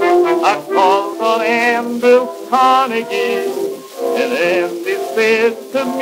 I called on Andrew Carnegie, and Andy said to